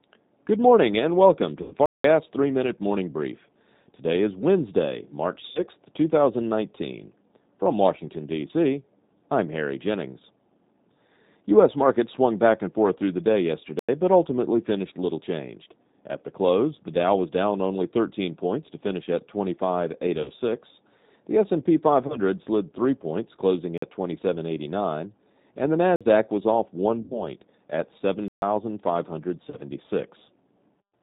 Good morning and welcome to FarrCast 3 Minute Morning Brief. Today is Wednesday, March 6th, 2019. From Washington, D.C., I'm Harry Jennings. U.S. markets swung back and forth through the day yesterday, but ultimately finished little changed. At the close, the Dow was down only 13 points to finish at 25,806. The S&P 500 slid 3 points, closing at 2789, and the Nasdaq was off 1 point at 7,576.